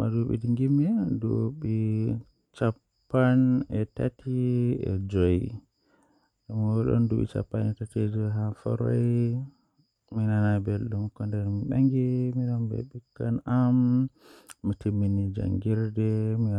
mi dilla jahangal kilomitaaji